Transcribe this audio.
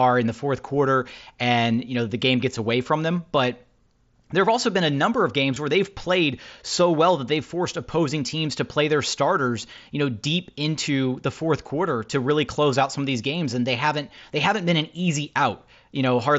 car in the fourth quarter, and you know the game gets away from them, but there have also been a number of games where they've played so well that they've forced opposing teams to play their starters, you know, deep into the fourth quarter to really close out some of these games and they haven't they haven't been an easy out. You know, hardly